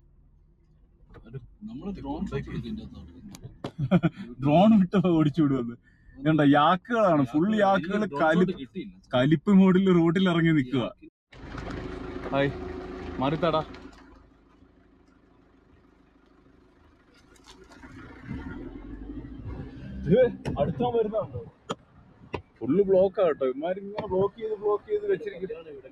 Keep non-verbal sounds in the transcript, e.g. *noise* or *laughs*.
drone *laughs* വിട്ട് ഓടിച്ചു വിടുവന്ന് യാക്കുകളാണ് full യാക്കുകൾ കലിപ്പ് കലിപ്പ് മോഡിൽ റോഡിൽ ഇറങ്ങി നിൽക്കുക ഹായ് മാറിത്താടാ അടുത്താൻ വരുന്നുണ്ടോ ഫുള്ള് ബ്ലോക്കാണ് കേട്ടോ ഇമാരിങ്ങനെ ബ്ലോക്ക് ചെയ്ത് ബ്ലോക്ക് ചെയ്ത് വെച്ചിരിക്കും